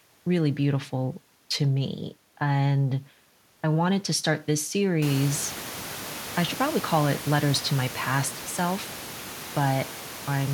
really beautiful to me. And I wanted to start this series. I should probably call it Letters to My Past Self, but